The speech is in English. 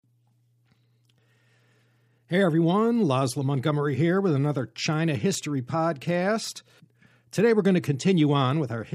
Hey everyone, Laszlo Montgomery here with another China History Podcast. Today we're going to continue on with our